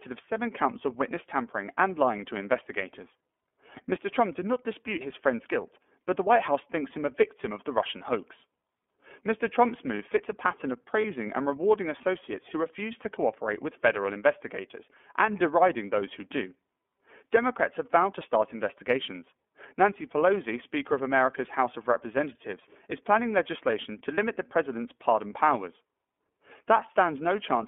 of seven counts of witness tampering and lying to investigators. Mr. Trump did not dispute his friend's guilt, but the White House thinks him a victim of the Russian hoax. Mr. Trump's move fits a pattern of praising and rewarding associates who refuse to cooperate with federal investigators and deriding those who do. Democrats have vowed to start investigations. Nancy Pelosi, Speaker of America's House of Representatives, is planning legislation to limit the president's pardon powers. That stands no chance